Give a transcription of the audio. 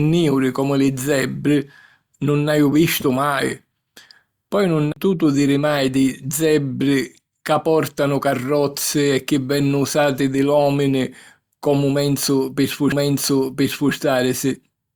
nìuri - comu li zebri - nun haju vistu mai! Poi nun sintutu diri mai di zebri ca pòrtanu carrozzi e chi vennu usati di l'òmini comu menzu pi spustàrisi.